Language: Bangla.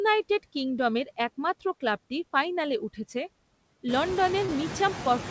ইউনাইটেড কিংডমের একমাত্র ক্লাবটি ফাইনালে উঠেছে, লন্ডনের মিচ্যাম কর্ফবল